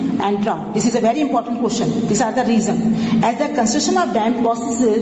and drought. This is a very important question. These are the reasons. As the construction of dam processes